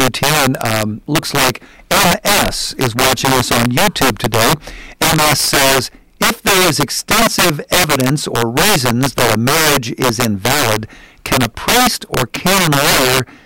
EWTN. Um, looks like MS is watching us on YouTube today. MS says, if there is extensive evidence or reasons that a marriage is invalid, can a priest or canon lawyer